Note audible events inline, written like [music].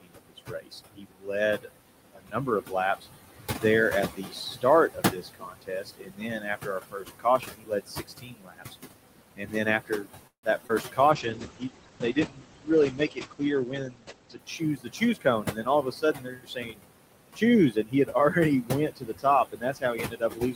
of this race. He led a number of laps there at the start of this contest. And then after our first caution, he led 16 laps. And then after that first caution, he they didn't really make it clear when to choose the choose cone. And then all of a sudden they're saying choose and he had [laughs] already went to the top and that's how he ended up losing the